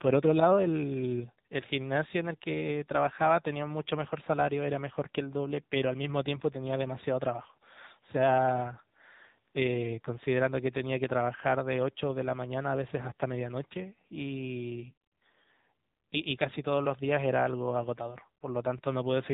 Por otro lado, el, el gimnasio en el que trabajaba tenía mucho mejor salario, era mejor que el doble, pero al mismo tiempo tenía demasiado trabajo. O sea, eh, considerando que tenía que trabajar de 8 de la mañana a veces hasta medianoche y, y- y casi todos los días era algo agotador. Por lo tanto, no pude seguir